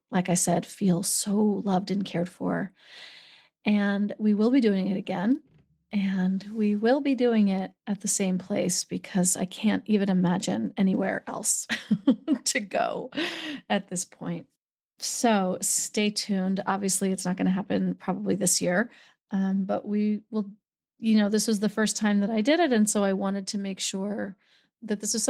like I said, feel so loved and cared for. And we will be doing it again and we will be doing it at the same place because I can't even imagine anywhere else to go at this point. So stay tuned. Obviously, it's not going to happen probably this year, um, but we will, you know, this was the first time that I did it. And so I wanted to make sure that this was